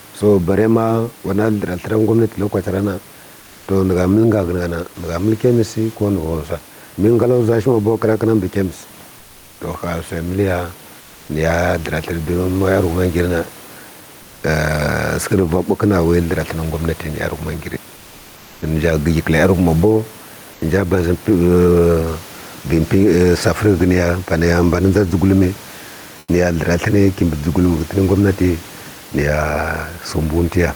so barə ma wa na dləra hə na ngwanati lokace ra na so ni gha məl nga nga nə gha məl hə na chamik ko ni gha nʒwa mə ngla nzwa sliw ma bow kərkə ni mbə shago to gha wsai məl ya ni ya dlə ra hən don ma yanghum ma ngar na səkə rə va bukə wa yi dlə ra hən nga ngwanhati ni yanghum ma ngəri ghə zi zha gigi kəl yarighum ma bow ni nja baz satə rə ghə ni ya panə ya mban dʒa dʒigulm ni ya dləra hən kibə dʒigulum ghə təni ngwamnati ni ya səkə məwi twi ya.